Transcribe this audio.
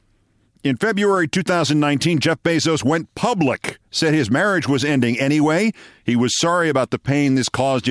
In February 2019, Jeff Bezos went public, said his marriage was ending anyway. He was sorry about the pain this caused